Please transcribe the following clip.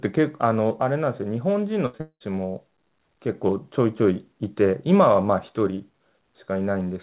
て結構、あの、あれなんですよ。日本人の選手も結構ちょいちょいいて、今はまあ一人しかいないんで